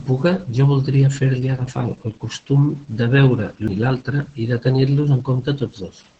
puga, jo voldria fer-li agafar el costum de veure i l'altre i de tenir-los en compte tots dos.